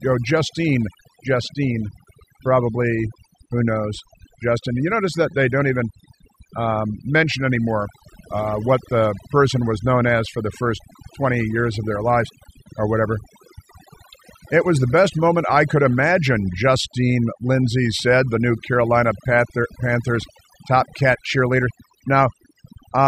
Oh, Justine, Justine probably, who knows, Justin. You notice that they don't even um, mention anymore uh, what the person was known as for the first 20 years of their lives or whatever. It was the best moment I could imagine, Justine Lindsay said, the new Carolina Panther, Panthers top cat cheerleader. Now,